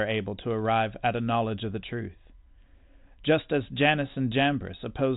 able to arrive at a knowledge of the truth. Just as Jannes and Jambres opposed